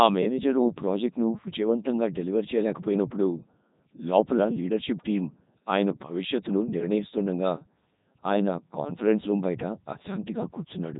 ఆ మేనేజర్ ఓ ప్రాజెక్ట్ను విజయవంతంగా డెలివర్ చేయలేక పోయినప్పుడు, లోపల లీడర్షిప్ టీం ఆయన భవిష్యత్తును నిర్ణయిస్తుండగా ఆయన కాన్ఫరెన్స్ రూమ్ బయట అశాంతిగా కూర్చున్నాడు.